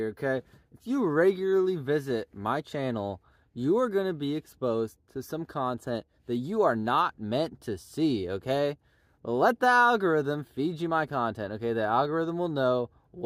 okay? If you regularly visit my channel, you are going to be exposed to some content that you are not meant to see, okay? Let the algorithm feed you my content, okay? The algorithm will know what